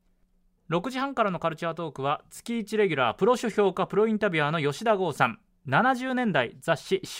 う6時半からのカルチャートークは月1レギュラープロ書評家プロインタビュアーの吉田剛さん70年代雑誌「